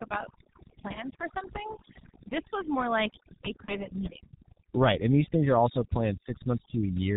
about plans for something. This was more like a private meeting. Right, and these things are also planned six months to a year